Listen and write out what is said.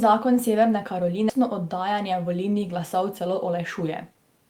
zakon Severne Karoline tovrstno oddajanje volilnih glasov celo olajšuje.